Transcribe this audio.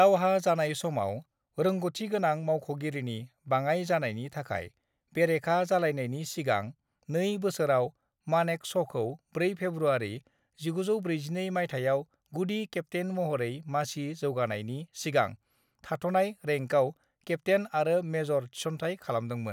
"दावहा जानाय समाव रोंग'थिगोनां मावख'गिरिनि बाङाइ जानायनि थाखाय, बेरेखा जालायनायनि सिगां नै बोसोराव, मानेकश'खौ 4 फेब्रुवारि 1942 माइथायाव गुदि केप्तेइन महरै मासि जौगानायनि सिगां थाथ'नाय रैंकआव केप्तेइन आरो मेजर थिसनथाइ खालामदोंमोन।"